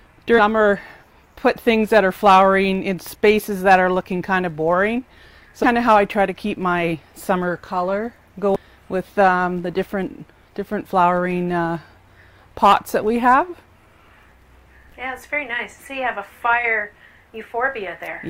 during summer, put things that are flowering in spaces that are looking kind of boring. So kind of how I try to keep my summer color going with um, the different different flowering uh, pots that we have. Yeah, it's very nice. See, you have a fire euphorbia there.